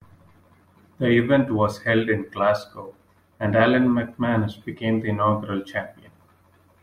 The event was held in Glasgow and Alan McManus became the inaugural champion.